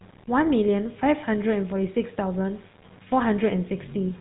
one million five hundred forty six thousand four hundred and sixty